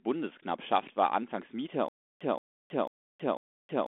Bundesknappschaft war anfangs Mieter